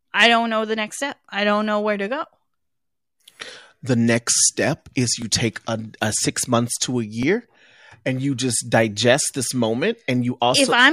I don't know the next step. I don't know where to go. The next step is you take a, a six months to a year and you just digest this moment and you also If I'm